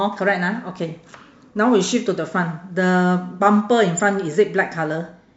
correct ah okay now we shift to the front the bumper in front is it black colour